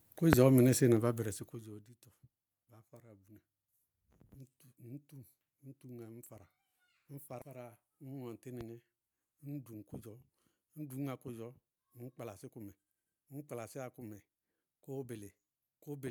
Kʋdzɔɔ, mɩnɩsɩɩ na bá bɛrɛsɩ kʋdzɔɔ dito, baá fárá abúna. Ŋñ túŋ, ñ túŋ, ñ túñŋá ññ fara, ñ faráa ññ ŋɔŋ tɩnɩŋɛ, ññ duŋ kʋdzɔɔ, ñ dʋñŋá kʋdzɔɔ, ññ kpakpasɩ kʋmɛ, ñ kpalsɩyá kʋmɛ kʋʋ bɩlɩ kʋ